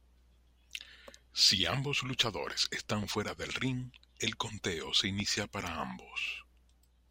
Si ambos luchadores están fuera del ring, el conteo se inicia para ambos.